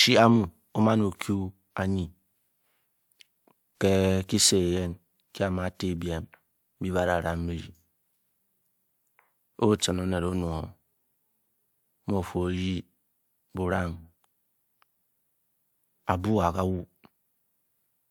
a'mu o'man o'ku anyi ke kyise eyen nki a'ma ti biem nbi ba'da ram byiring, o-cin onet onung o'mu o'fu oryi buyang a'bu a'kawo